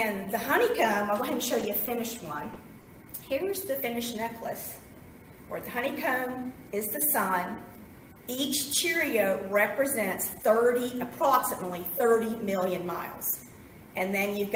and the honeycomb, I'll go ahead and show you a finished one. Here's the finished necklace where the honeycomb is the sun. Each Cheerio represents 30, approximately 30 million miles. And then you've